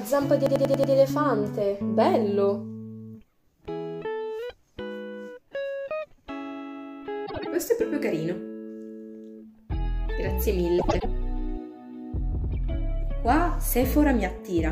zampa di elefante. Bello. Questo è proprio carino. Grazie mille. Qua Sephora mi attira,